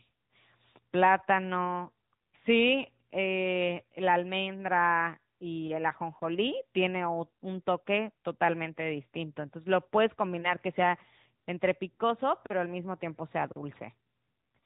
plátano, sí, eh, la almendra y el ajonjolí tiene o- un toque totalmente distinto. Entonces, lo puedes combinar que sea entre picoso, pero al mismo tiempo sea dulce.